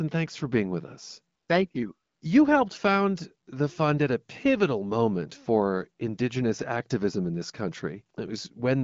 and thanks for being with us. Thank you. You helped found the fund at a pivotal moment for indigenous activism in this country. It was when